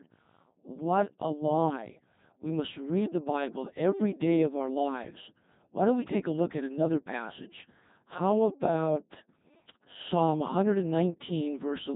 What a lie! We must read the Bible every day of our lives. Why don't we take a look at another passage? How about Psalm 119, verse